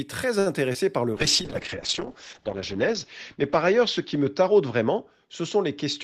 très intéressé par le récit de la création dans la Genèse, mais par ailleurs, ce qui me taraude vraiment, ce sont les questions